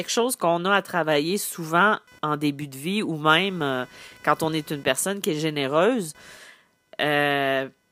chose qu'on a à travailler souvent en début de vie ou même euh, quand on est une personne qui est généreuse. Euh,